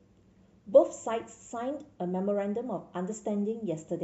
both sides signed a memorandum of understanding yesterday